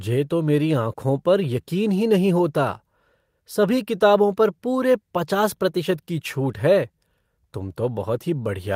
मुझे तो मेरी आंखों पर यकीन ही नहीं होता! सभी किताबों पर पूरे पचास प्रतिशत की छूट है। तुम तो बहुत ही बढ़िया